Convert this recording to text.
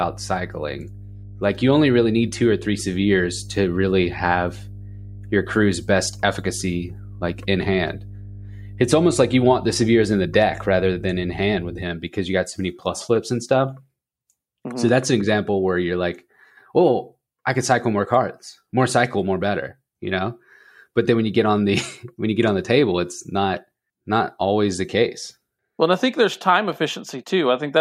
about cycling. Like you only really need two or three severes to really have your crew's best efficacy like in hand. It's almost like you want the severes in the deck rather than in hand with him because you got so many plus flips and stuff. Mm-hmm. So that's an example where you're like, oh, I could cycle more cards, more cycle, more better, you know. But then when you get on the when you get on the table, it's not not always the case. Well, and I think there's time efficiency too. I think